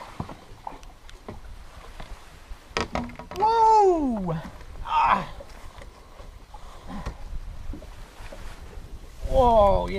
Whoa! Ah! Whoa,